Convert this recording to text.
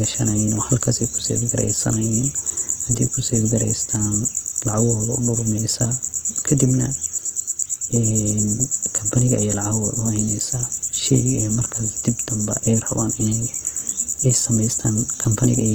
gashanayin oo lacagahoda halka kusafgareynayan. Marka lacahoda wey udurmeysa kadibna kamabniga aya lacahoda uheynesa oo sheyga ey rawan hadow kamabiga aya